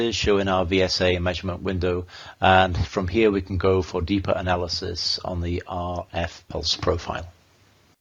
show in our VSA measurement window. And from here, we can go for deeper analysis on the RF pulse profile.